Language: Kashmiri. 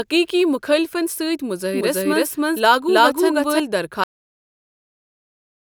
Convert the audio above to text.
حٔقیٖقی مُخٲلِفَن سۭتۍ مظٲہرس منٛز لاگو گژھن وٲلۍ درخواستن